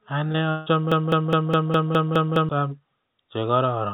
Ane achome artam chegororon